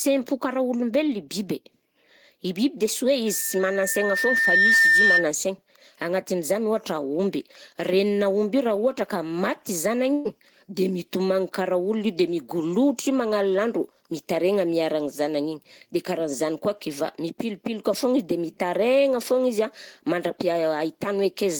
fiheseham-po karaha olom-belo i biby, i biby dia sy hoe izy sy manan-saigna foagna fa misy izy io manan-saigna, agnatin'izany ohatra aomby, renin'aomby io raha ohatra ka maty zagnany igny, de mitomagny kara olona io de migoloitra io magnalina andro, mitaraigna miara ny zanany igny, de karahan'izany koa kivà, mipilopiloka foagna izy dia mitaraigna foagna izy a mandra-pia- ahitany hoe kaiza